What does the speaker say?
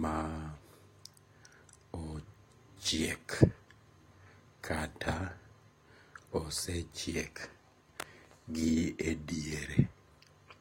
ma ochiek kata osechiek gi e diere,